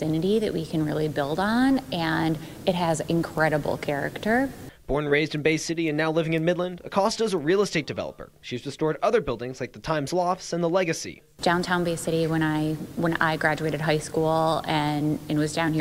vicinity that we can really build on, and it has incredible character. Born and raised in Bay City and now living in Midland, Acosta is a real estate developer. She's restored other buildings like the Times Lofts and the Legacy. Downtown Bay City, when I when I graduated high school and, and was down here